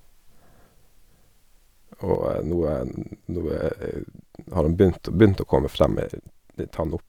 Og nå er nå er har han begynt begynt å komme frem ei ei tann